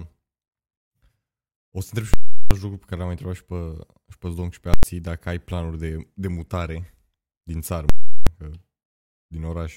o să întreb și pe același lucru pe care l-am întrebat și pe, și pe Zdonc și pe alții, dacă ai planuri de, de mutare din țară, mă că din oraș,